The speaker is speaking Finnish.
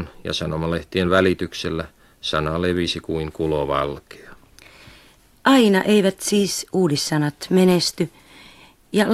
ja sanomalehtien välityksellä sana levisi kuin kulovalkea. Aina eivät siis uudissanat menesty, ja